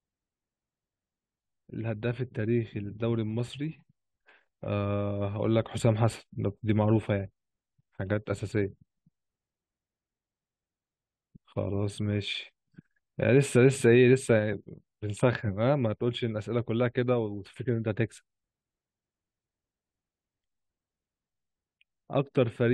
الهداف التاريخي للدوري المصري أه هقول لك حسام حسن ده- دي معروفة يعني حاجات أساسية خلاص ماشي يعني لسه لسه إيه لسه بنسخن أه ما تقولش إن الأسئلة كلها كده وتفكر إن أنت هتكسب أكتر